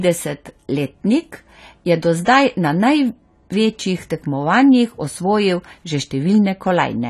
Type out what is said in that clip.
Triintridesetletnik je do zdaj na največjih tekmovanjih osvojil že številne kolajne.